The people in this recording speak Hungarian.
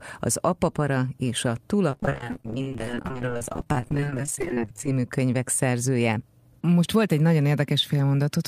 az Apapara és a Túlaparán minden, amiről az apák nem beszélnek című könyvek szerzője. Most volt egy nagyon érdekes félmondatot,